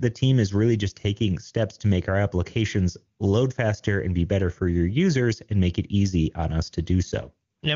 the team is really just taking steps to make our applications load faster and be better for your users and make it easy on us to do so. Yeah,